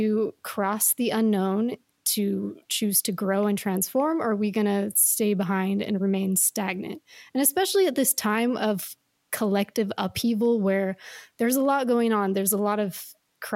to cross the unknown to choose to grow and transform, or are we going to stay behind and remain stagnant? And especially at this time of collective upheaval where there's a lot going on. There's a lot of